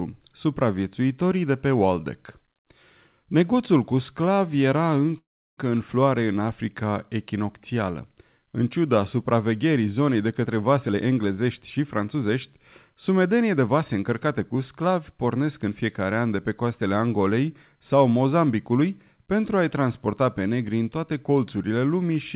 Supraviețuitorii de pe Waldeck. Negoțul cu sclavi era încă în floare în Africa echinocțială. În ciuda supravegherii zonei de către vasele englezești și franțuzești, sumedenie de vase încărcate cu sclavi pornesc în fiecare an de pe coastele Angolei sau Mozambicului pentru a-i transporta pe negri în toate colțurile lumii și,